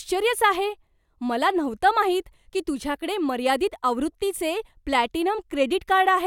आश्चर्यच आहे! मला नव्हतं माहित की तुझ्याकडे मर्यादित आवृत्तीचे प्लॅटिनम क्रेडिट कार्ड आहे.